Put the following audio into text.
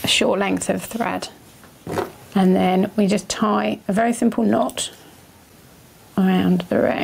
a short length of thread. And then we just tie a very simple knot around the ring